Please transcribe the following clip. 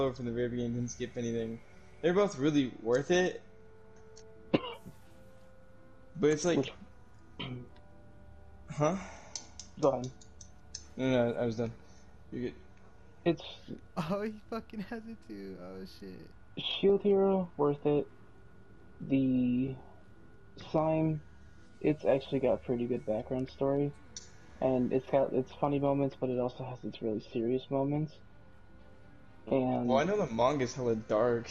Clover from the very beginning, didn't skip anything. They're both really worth it, but it's like, huh? Go ahead. No, no, I was done. You get. It's. Oh, he fucking has it too. Oh shit. Shield Hero, worth it. The Slime, it's actually got pretty good background story, and it's got its funny moments, but it also has its really serious moments. And well, I know the manga's hella dark.